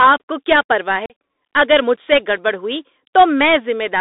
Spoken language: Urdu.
آپ کو کیا پرواہ ہے؟ اگر مجھ سے گڑبڑ ہوئی تو میں ذمہ